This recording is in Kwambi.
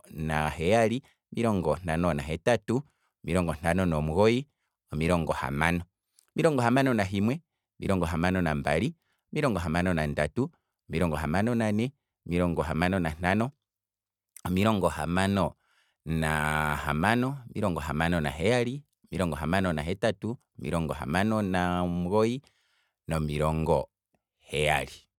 naheyali, omilongo ntano nahetatu, omilongo ntano nomugoyi, omilongo hamano, omilongo hamano nahimwe, omilongo hamano nambali, omilongo hamano nandatu, omilongo hamano nane, omilongo hamano nantano, omilongo hamano nahamano, omilongo hamano naheyali, omilongo hamano nahetatu, omilongo hamano nomugoyi, omilongo heyali